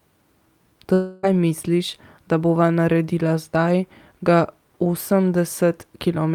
misliš, da bova naredila zdaj, ga osemdeset